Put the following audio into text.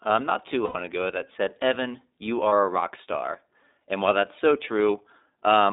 um, not too long ago that said, Evan, you are a rock star. And while that's so true, um,